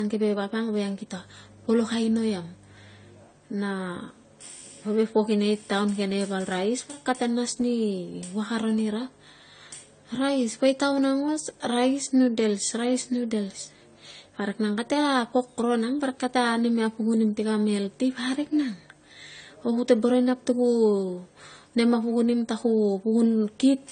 mang keve vapang voiang kita polok ainoiam na keve pok inei taon ke neke val rais kate nas ni vuak aro nina rais poi taun aingos rais nudals rais nudals parik nang kate pok ro nang parik kate nem a pukunim ti am eity or kule boro inap ti ku nem a pukunin ta ku pukun kit